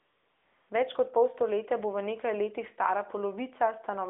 Več kot pol stoletja bo v nekaj letih stara polovica